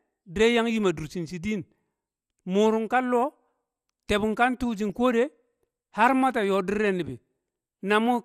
dire̱ yang yi̱ma dushi̱n shi̱ di̱n. mu̱ru̱ng kan lo, te̱bung kan tu shin kuwo de̱ Har wmata yo̱ di̱re nibi̱, namu̱-kamu̱n